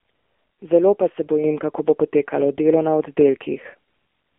Zelo pa se bojim, kako bo potekalo delo na oddelkih.